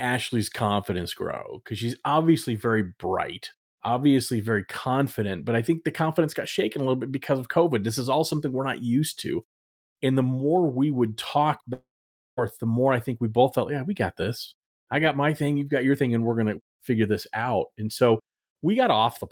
Ashley's confidence grow, because she's obviously very bright, obviously very confident, but I think the confidence got shaken a little bit because of COVID. This is all something we're not used to. And the more we would talk forth, the more I think we both felt, yeah, we got this. I got my thing, you've got your thing, and we're going to figure this out. And so we got off the